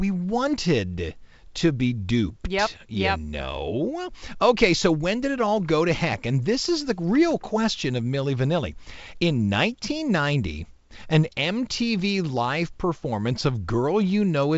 wanted to be duped. Yep. You yep. know? Okay, so when did it all go to heck? And this is the real question of Milli Vanilli. In 1990, an MTV live performance of Girl You Know